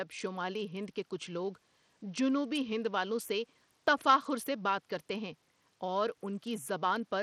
جب شمالی ہند کے کچھ لوگ جنوبی ہند والوں سے تفاخر سے بات کرتے ہیں اور ان کی زبان پر